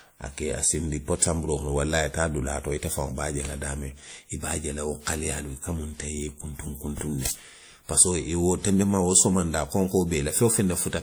a ke, a siindi poti sanburoo kono, walla i ye taa dulaa to, ite faŋo be a je la daamiŋ, i be a je la wo kaliyaalu, a ka munta i ye kuntuŋ kuntuŋ ne, parisiko wo tenbe maa, wo somondaa konkoo be i la, feŋ woo feŋ ne futata